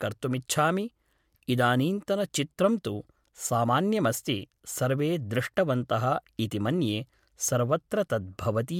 कर्तुमिच्छामि इदानींतन चित्रं तु सामान्यमस्ति सर्वे दृष्टवन्तः इति मन्ये सर्वत्र तत् भवतीति